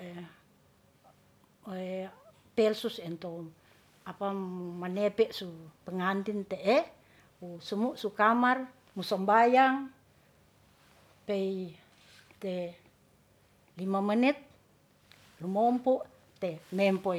pelsus ento apa mumanepe su pengantin te'e wu sumu' su kamar mu sombayang pei te lima menit lumompu te nempoe